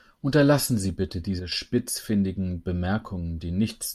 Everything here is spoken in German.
Unterlassen Sie bitte diese spitzfindigen Bemerkungen, die nichts